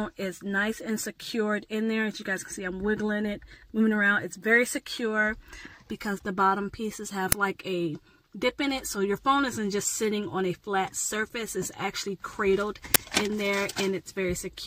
is nice and secured in there as you guys can see I'm wiggling it moving around it's very secure because the bottom pieces have like a dipping it so your phone isn't just sitting on a flat surface it's actually cradled in there and it's very secure